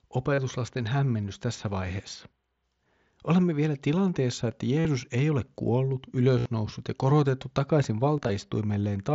opetuslasten hämmennys tässä vaiheessa. Olemme vielä tilanteessa, että Jeesus ei ole kuollut, ylösnoussut ja korotettu takaisin valtaistuimelleen